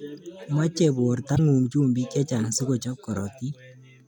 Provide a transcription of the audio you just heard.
Machei bortongung chumbik chechang sikochop korotik